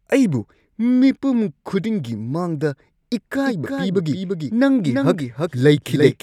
ꯑꯩꯕꯨ ꯃꯤꯄꯨꯝ ꯈꯨꯗꯤꯡꯒꯤ ꯃꯥꯡꯗ ꯏꯀꯥꯏꯕ ꯄꯤꯕꯒꯤ ꯅꯪꯒꯤ ꯍꯛ ꯂꯩꯈꯤꯗꯦ ꯫